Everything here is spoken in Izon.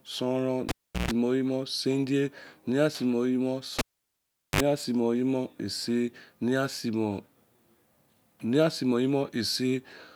son-ron, mo oyi sono-ma, nein si mo oyi esi, nein si mo oyi,